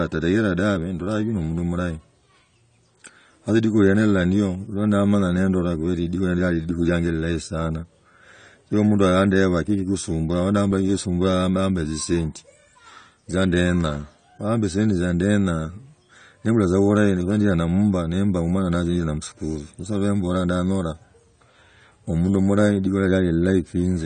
ta, ndolaa iba no amundu murahi sa lidiku lieni hila ndiyo lwa ndaamala niindolako wa lidiku lianje hilahi sana sia omunda niyandeba kiki kisumburaa nimboraa, yambaa tzisendi, tziandenaa, wamb tzisenti tzia ndeenaa nebula tza bulahi, nenziajtza emmumba, nimbaa tza omwona na alziza musikutu: isi khamboja ndanyora omundu murahi lidiku hilio liaba lilaha